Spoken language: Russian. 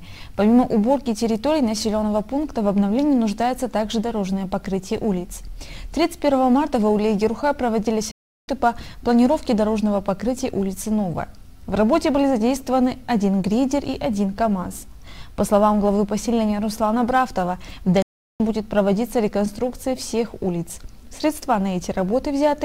Помимо уборки территорий населенного пункта в обновлении нуждается также дорожное покрытие улиц. 31 марта в Ауле и Геруха проводились по планировке дорожного покрытия улицы Новая. В работе были задействованы один грейдер и один КАМАЗ. По словам главы поселения Руслана Брафтова, в дальнейшем будет проводиться реконструкция всех улиц. Средства на эти работы взяты